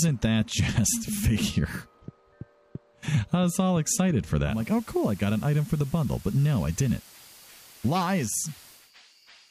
that just figure? I was all excited for that. I'm like, oh, cool, I got an item for the bundle. But no, I didn't. Lies!